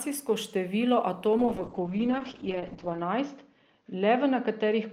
število atomov v kovinah je dvanajst, le v nekaterih